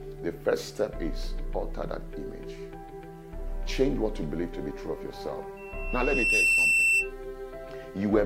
The first step is alter that image. Change what you believe to be true of yourself. Now, let me tell you something. You were